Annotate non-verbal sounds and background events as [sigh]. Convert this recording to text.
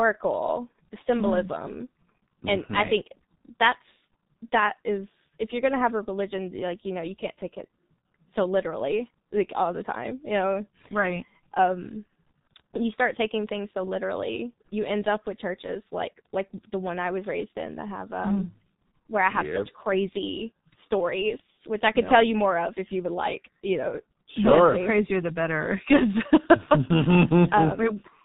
metaphorical mm. symbolism mm. and right. i think that's that is if you're gonna have a religion like you know you can't take it so literally like all the time you know right um you start taking things so literally you end up with churches like like the one i was raised in that have um mm. where i have yep. such crazy stories which i could yep. tell you more of if you would like you know sure the crazier the better because [laughs] [laughs] um,